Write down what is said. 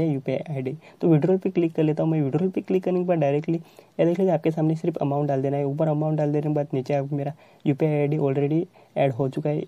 you P आई तो withdrawal पर click कर लेता हूँ मैं विड्रॉल पर क्लिक करने के बाद डायरेक्टली ये देख लीजिए आपके सामने सिर्फ अमाउंट डाल देना है ऊपर अमाउंट डाल देने के बाद नीचे आप मेरा U P I already add हो चुका है